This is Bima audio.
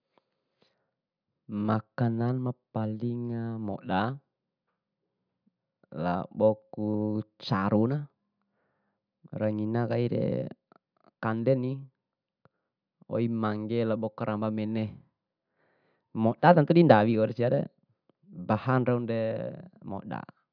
makanan ma paling moda laboku caruna, rangina kaere kandeni oi mangge labo karamba mene, moda ndawi wali siare, bahan raunde moda